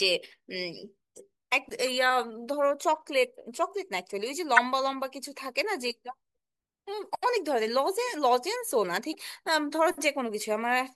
যে এক ইয়া ধরো চকলেট চকলেট না অ্যাকচুয়ালি ওই যে লম্বা লম্বা কিছু থাকে না যে উম, অনেক ধরনের লজে লজেন্সও না ঠিক আম, ধরো যে কোনো কিছু আমার